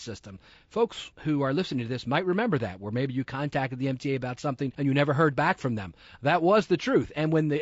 system. Folks who are listening to this might remember that, where maybe you contacted the MTA about something and you never heard back from them. That was the truth. And when the